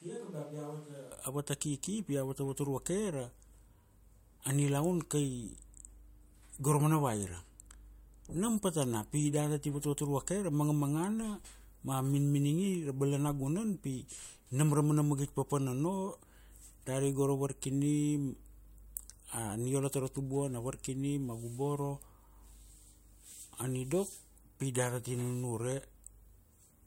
ka ba pi ava ta, ava ta kiki pi ava ta vatur vake ra anilaun kai go ra mana vaira. Nam patana, pi data ti vatvatur vake ra manga mangana ma min miningi ra bala na gunan pi nam ra mana magit papa nono dari go ra varkinim, a niolo ta ra tubuan, a varkinim, a guboro, a nidok pi data ti nunure,